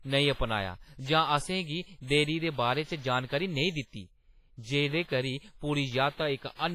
नेईं अपनाया जां असें गी देरी दे बारे च जानकारी नेईं दित्ती, जेह्‌दे करी पूरी यात्रा इक